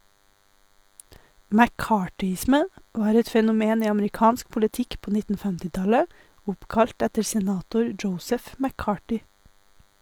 «McCarthyisme» var et fenomen i amerikansk politikk på 1950-tallet, oppkalt etter senator Joseph McCarthy.